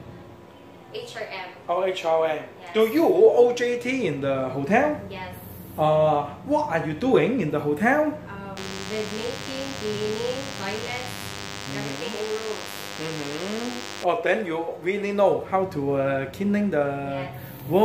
HRM. Oh, HRM. Yes. Do you OJT in the hotel? Yes. Uh, what are you doing in the hotel? Um, bed making, cleaning, toilets, mm -hmm. everything in rooms. Mm-hmm. Oh, then you really know how to uh, cleaning the yes.